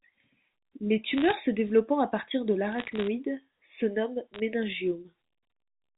Les tumeurs se développant à partir de l'arachnoïde se nomment Méningiome.